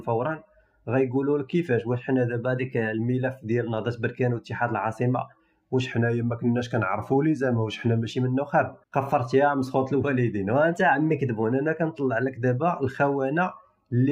فورا غيقولوا لك كيفاش واش حنا دابا هذيك الملف ديالنا نهضه بركان واتحاد العاصمه واش حنايا ما كناش كنعرفوا لي زعما واش حنا ماشي من نخب قفرت يا مسخوط الوالدين وانت عمي كذبون انا كنطلع لك دابا الخونه اللي